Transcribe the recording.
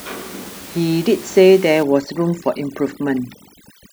he did say there was room for improvement